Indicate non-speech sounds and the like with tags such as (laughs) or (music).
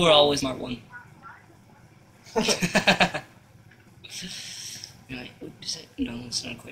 were always smart one. what (laughs) is No, it's not